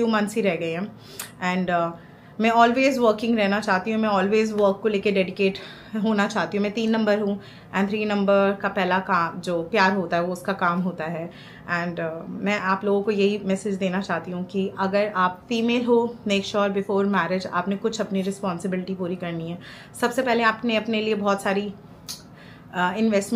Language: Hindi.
फ्यू मंथ्स ही रह गए हैं एंड uh, मैं ऑलवेज़ वर्किंग रहना चाहती हूँ मैं ऑलवेज़ वर्क को लेके डेडिकेट होना चाहती हूँ मैं तीन नंबर हूँ एंड थ्री नंबर का पहला काम जो प्यार होता है वो उसका काम होता है एंड uh, मैं आप लोगों को यही मैसेज देना चाहती हूँ कि अगर आप फीमेल हो मेक श्योर बिफोर मैरिज आपने कुछ अपनी रिस्पॉन्सिबिलिटी पूरी करनी है सबसे पहले आपने अपने लिए बहुत सारी इन्वेस्टमेंट